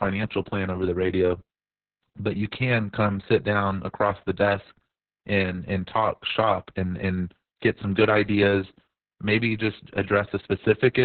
financial plan over the radio. But you can come sit down across the desk and and talk shop and and get some good ideas maybe just address a specific